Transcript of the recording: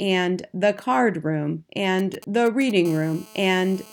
and the card room and the reading room and